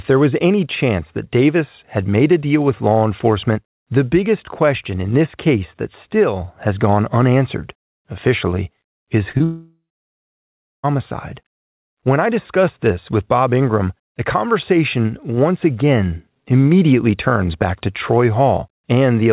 there was any chance that Davis had made a deal with law enforcement, the biggest question in this case that still has gone unanswered, officially, is who homicide. When I discussed this with Bob Ingram, the conversation once again immediately turns back to Troy Hall and the